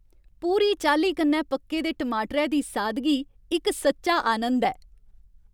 पूरी चाल्ली कन्नै पक्के दे टमाटरै दी सादगी इक सच्चा आनंद ऐ।